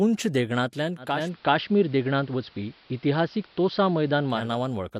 पुंछ देगणांतल्यान काश्मीर देगणांत वचपी इतिहासीक तोसा मैदान मार्गाक ह्या नांवान वळखतात.